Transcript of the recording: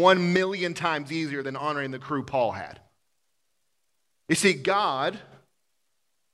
one million times easier than honoring the crew Paul had. You see, God